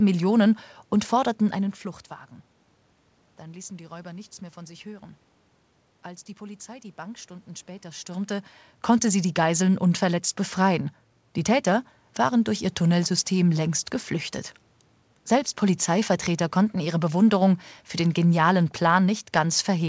Millionen und forderten einen Fluchtwagen. Dann ließen die Räuber nichts mehr von sich hören. Als die Polizei die Bank Stunden später stürmte, konnte sie die Geiseln unverletzt befreien. Die Täter waren durch ihr Tunnelsystem längst geflüchtet. Selbst Polizeivertreter konnten ihre Bewunderung für den genialen Plan nicht ganz